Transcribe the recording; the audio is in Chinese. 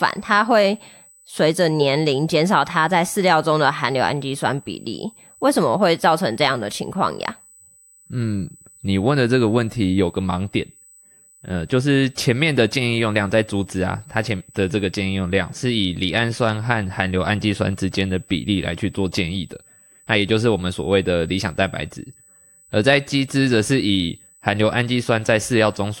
反，它会随着年龄减少它在饲料中的含硫氨基酸比例。为什么会造成这样的情况呀？嗯，你问的这个问题有个盲点，呃，就是前面的建议用量在阻止啊，它前的这个建议用量是以赖氨酸和含硫氨基酸之间的比例来去做建议的，那也就是我们所谓的理想蛋白质。而在鸡只，则是以含硫氨基酸在饲料中所